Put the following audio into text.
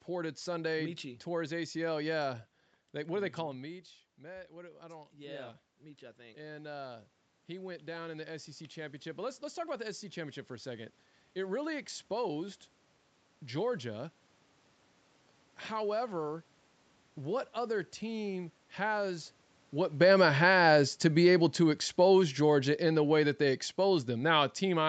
reported Sunday Metchie. tore ACL. Yeah, like what do they call him? Meach? Met? What? I don't. Yeah, yeah. Meach, I think. And uh, he went down in the SEC championship. But let's let's talk about the SEC championship for a second. It really exposed Georgia. However, what other team has? what Bama has to be able to expose Georgia in the way that they expose them. Now, a team I,